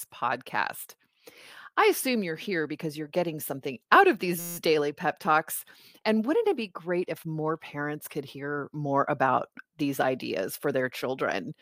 podcast. I assume you're here because you're getting something out of these daily pep talks. And wouldn't it be great if more parents could hear more about these ideas for their children?